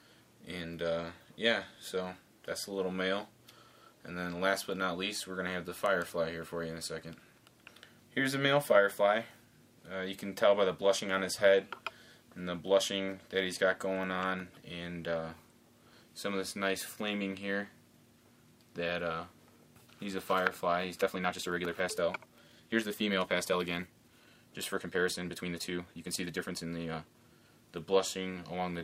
And, uh, yeah, so that's the little male. And then last but not least, we're going to have the firefly here for you in a second. Here's the male firefly. Uh, you can tell by the blushing on his head and the blushing that he's got going on and uh, some of this nice flaming here that uh, he's a firefly. He's definitely not just a regular pastel. Here's the female pastel again. Just for comparison between the two, you can see the difference in the uh, the blushing along the